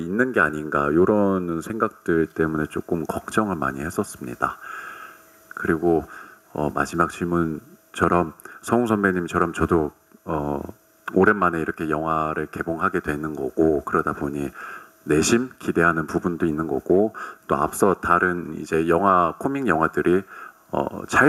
있는 게 아닌가 이런 생각들 때문에 조금 걱정을 많이 했었습니다. 그리고 어 마지막 질문처럼 성우 선배님처럼 저도 어 오랜만에 이렇게 영화를 개봉하게 되는 거고 그러다 보니 내심 기대하는 부분도 있는 거고 또 앞서 다른 이제 영화 코믹 영화들이 어, 잘